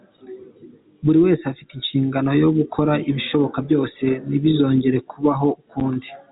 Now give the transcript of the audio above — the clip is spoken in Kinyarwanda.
Buri wese afite inshingano yo gukora ibishoboka byose ntibizongere kubaho ukundi.